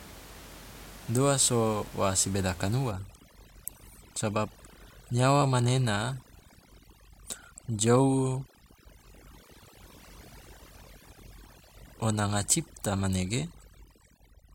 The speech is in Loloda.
doa so wa si bedakan ua? Sabab nyawa manena jou o nanga cipta manege